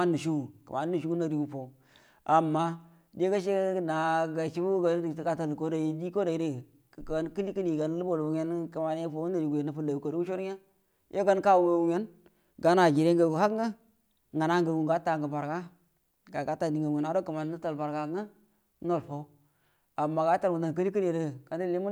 nushugu pə mani mushu narigu fau anuna di gashe na gushubu di gatal kwadayi də gan kəli-kəli gan lubu-lubu-gen kəmani faunariguya nufullaigu kadugu chot nya ye gan kagu ngagu ngen gana jire ngagu hak nga ngna ngagu ngə gata ngə barga ga gata dingagu nganado kəmani nutal barga nga nol fau laluma gatal ngundau kəli-kəli du amma gate i ngundau